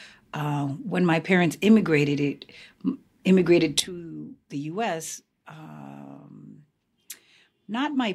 uh, when my parents immigrated, it immigrated to the U.S. Um, not my